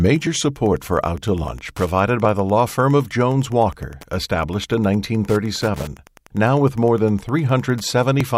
Major support for Out to Lunch provided by the law firm of Jones Walker, established in 1937, now with more than 375